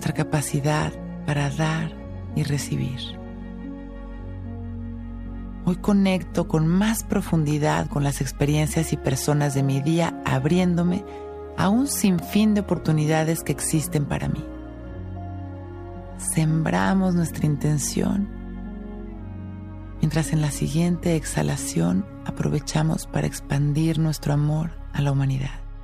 capacidad para dar y recibir. Hoy conecto con más profundidad con las experiencias y personas de mi día, abriéndome a un sinfín de oportunidades que existen para mí. Sembramos nuestra intención mientras en la siguiente exhalación aprovechamos para expandir nuestro amor a la humanidad.